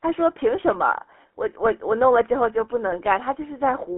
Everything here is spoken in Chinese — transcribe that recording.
他说凭什么我我我弄了之后就不能干？他就是在唬